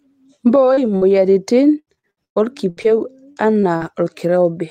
Mboii moyiaritin olkipieu anaa olkirobi.